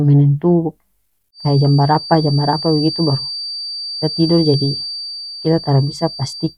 menentu kaya jam barapa jam barapa bagitu kita tidor jadi kita tara bisa pastikan.